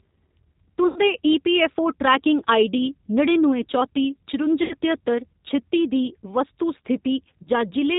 तुं'दे EPFO tracking ID नडीनुऐ चौत्ती चरुंजा तेहत्तर छित्ती दी वस्तु स्थिति जां जि'ले